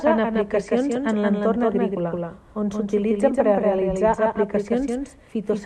en aplicacions en l'entorn agrícola, on s'utilitzen per a realitzar aplicacions